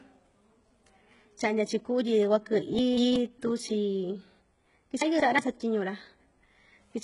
chaꞌndya kuꞌu tyi kuakɨꞌɨ itu‑chi kɨchaꞌa rayɨɨ satyiñu‑ra